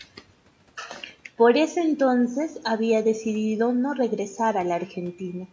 Por ese entonces había decidido no regresar a la Argentina.